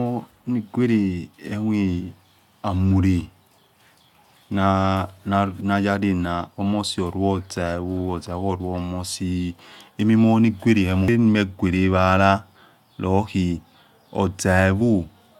Εmimonigwere emo amurϵ nayalena omosi orvo ozai vo ozaivo oruo omosi emimonogwero walo laho ozaivo